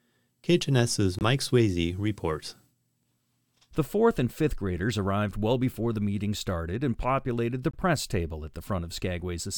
KHNS's Mike Swayze reports. The fourth and fifth graders arrived well before the meeting started and populated the press table at the front of Skagway's